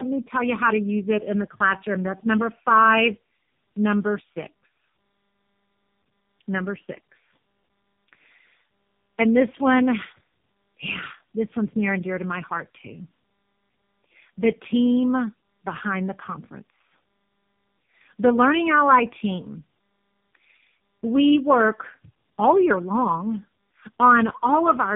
me tell you how to use it in the classroom. That's number 5, number 6. Number 6. And this one, yeah, this one's near and dear to my heart, too. The team behind the conference. The Learning Ally team. We work all year long on all of our